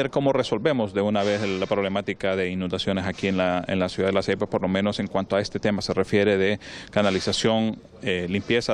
ver cómo resolvemos de una vez la problemática de inundaciones aquí en la, ciudad de La Ceiba, por lo menos en cuanto a este tema se refiere de canalización, eh, limpieza,